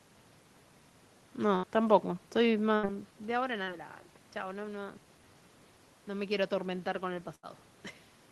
No, tampoco. Soy más de ahora en adelante. Chao, no, no, no me quiero atormentar con el pasado.